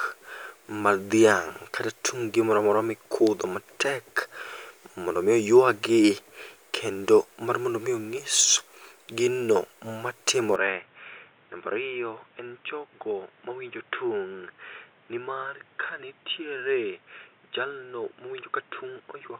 mar dhiang', kata tung gimoramora mikudho matek mondo mi ywagi kendo mar mondo mi ong'is gino matimore. Namba ariyo en jogo mowinjo tung' nimar kanitiere jalno mowinjo ka tung' oywak